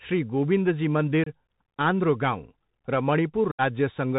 श्री गोविन्दजी मन्दिर, आन्द्रो गाउँ र मणिपुर राज्य